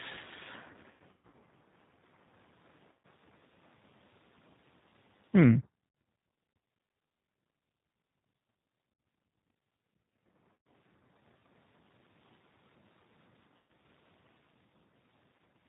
嗯。